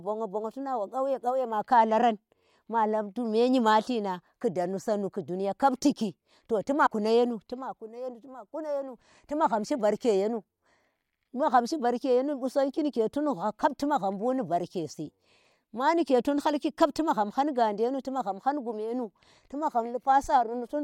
bonga bonga tuna wa kauye ma khalaran ma lab nu me nyimalti nang ku damu sanu ku duniya kap tiki to tima kuna yenu tima kuna yenu tuma kuna yenu tu magham buu ni barke si. Mha nike tuu hhlaki kap ti magham hhan ghajenu tu magahm hhan gumemu, tu magham lupa saronu tuu